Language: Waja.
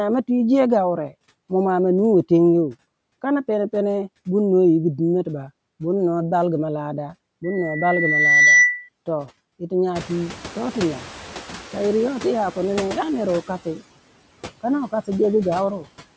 ma twi jegu gaure mua ma manuwe tengyou, kana pene pene bur noh yigu dinmou tibak bur noh balgumau lada balgumau lada. Toh yir ti nyau twi toh tu nyai, ka yir yoh ti yakundi ne ya wu kasi. Kanawe kasi jegu gauru.